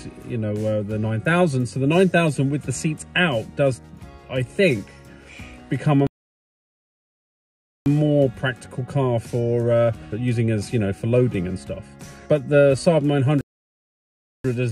you know uh, the 9000. So the 9000 with the seats out does, I think, become a more practical car for uh, using as you know for loading and stuff but the Saab 900 is a